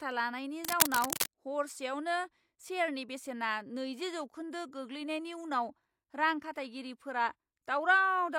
लानायनि जाउनाव हरसेआवनो शेयारनि बेसेना नैजि जौखोन्दो गोग्लैनायनि उनाव रां खाथायगिरिफोरा दावराव